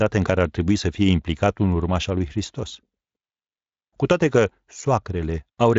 în care ar trebui să fie implicat un urmaș al lui Hristos. Cu toate că soacrele au